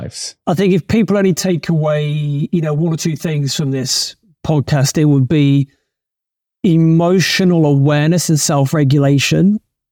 lives? I think if people only take away, you know, one or two things from this podcast, it would be emotional awareness and self regulation